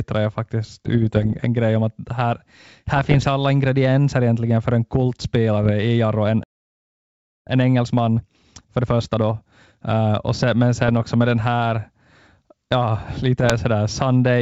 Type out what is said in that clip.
twittrade jag faktiskt ut en, en grej om att här, här finns alla ingredienser egentligen för en kultspelare i Jarro. En, en engelsman för det första då, uh, och sen, men sen också med den här ja, lite sådär Sunday